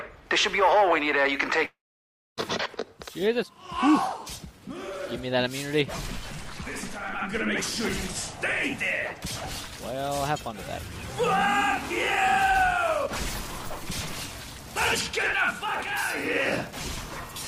there should be a hallway near there you can take Jesus. this? Give me that immunity. This time I'm gonna make sure you stay dead! Well, have fun with that. Fuck you! Let's get the fuck out